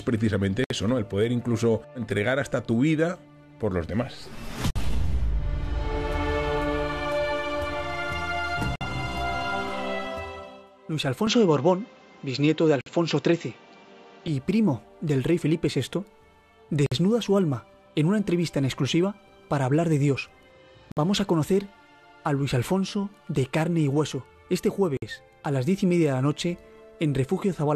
precisamente eso, ¿no? El poder incluso entregar hasta tu vida por los demás. Luis Alfonso de Borbón, bisnieto de Alfonso XIII y primo del rey Felipe VI, desnuda su alma en una entrevista en exclusiva para hablar de Dios. Vamos a conocer a Luis Alfonso de Carne y Hueso este jueves a las diez y media de la noche en Refugio Zabala